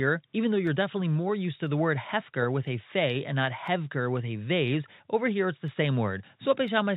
here, even though you're definitely more used to the word Hefker with a fe and not hefker with a vase. Over here, it's the same word. So what Beishamai